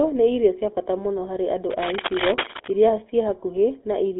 nĩ irio cia bata mũno harĩ andũ a icigo iria irĩ hakuhĩ na iria